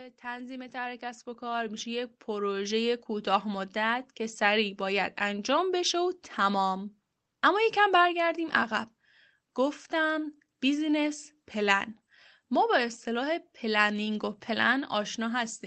تنظیم طرح کسب و کار میشه یک پروژه کوتاه مدت که سریع باید انجام بشه و تمام اما یکم برگردیم عقب گفتم بیزینس پلن ما با اصطلاح پلنینگ و پلن آشنا هستیم